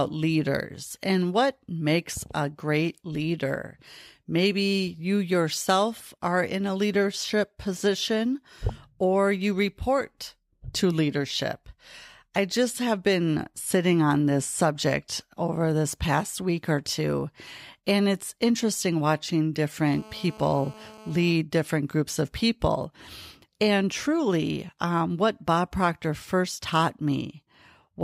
leaders and what makes a great leader. Maybe you yourself are in a leadership position or you report to leadership. I just have been sitting on this subject over this past week or two, and it's interesting watching different people lead different groups of people. And truly, um, what Bob Proctor first taught me